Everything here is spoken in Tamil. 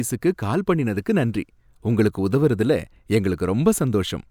சர்வீசுக்கு கால் பண்ணினதுக்கு நன்றி. உங்களுக்கு உதவுறதுல எங்களுக்கு ரொம்ப சந்தோஷம்.